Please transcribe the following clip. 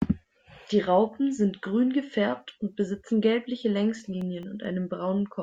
Die Raupen sind grün gefärbt und besitzen gelbliche Längslinien und einen braunen